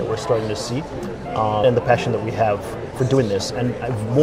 that we're starting to see um, and the passion that we have for doing this, and more,